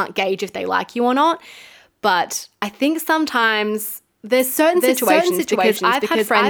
can't gauge if they like you or not. But I think sometimes there's certain situations because I've had friends